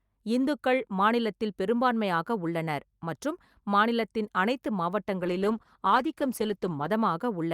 இந்துக்கள் மாநிலத்தில் பெரும்பான்மையாக உள்ளனர் மற்றும் மாநிலத்தின் அனைத்து மாவட்டங்களிலும் ஆதிக்கம் செலுத்தும் மதமாக